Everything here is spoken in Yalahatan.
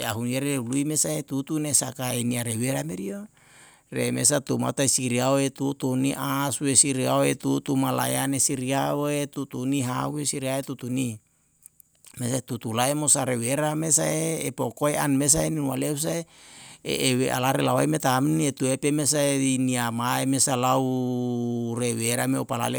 ahuniere hului mesae tutu ne sakae nia rewera merio remesa tumatai siriyao etutu ni asu sireao tutu malayane siriyaoe tutu ni hau siriyae tutuni mesa tutu lae mosa rewera mesae pokoe an mesae nuwaleu sae e ewe alare lawae me tam nie tue pemesae i nia mae mesa lau rewera me opa lale